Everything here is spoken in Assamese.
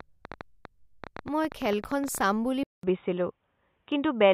মই খেলখন চাম বুলি ভাবিছিলোঁ কিন্তু